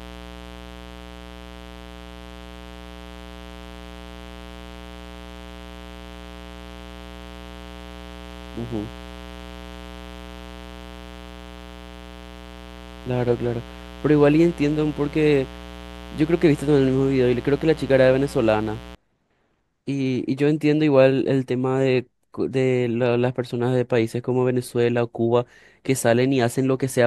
ujú, Claro, claro. Pero igual y entiendo porque Yo creo que viste también el mismo video y le creo que la chica era venezolana. Y, y yo entiendo igual el tema de, cu- de la- las personas de países como Venezuela o Cuba que salen y hacen lo que sea